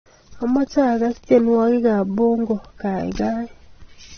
Amache agas tyenwogikab pongo gaigai